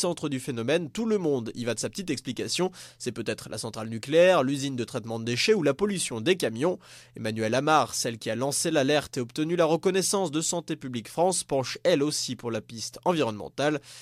du phénomène, tout le monde y va de sa petite explication. C'est peut-être la centrale nucléaire, l'usine de traitement de déchets ou la pollution des camions. Emmanuelle Amar, celle qui a lancé l'alerte et obtenu la reconnaissance de Santé publique France, penche elle aussi pour la piste environnementale.